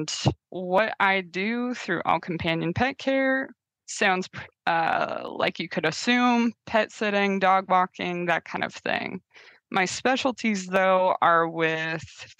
what I do through All Companion Pet Care sounds uh, like you could assume pet sitting, dog walking, that kind of thing. My specialties, though, are with